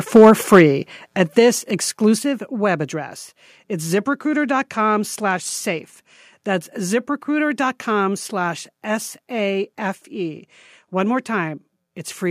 for free at this exclusive web address. It's ZipRecruiter.com/safe. That's ZipRecruiter.com/safe. One more time. It's free